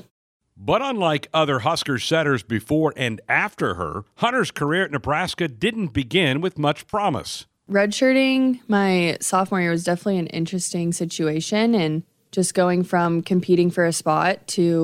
But unlike other Husker setters before and after her, Hunter's career at Nebraska didn't begin with much promise. Redshirting my sophomore year was definitely an interesting situation. And just going from competing for a spot to